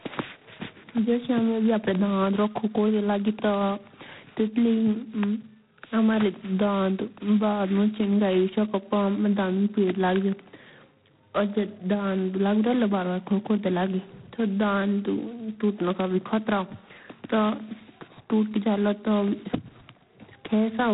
जस अमारे दंड हो तो से ख़राब तबी हो जे अमे मजीना आती। या जे ददुंद खानक जे फोसे भी नोटो तो तेतु खोकोडनो